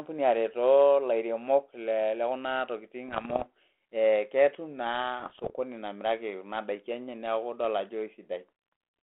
areto laremok lekuna tokitin amu ketum na osokoni omiraki kuna tokitin neaku idol ajo kesidai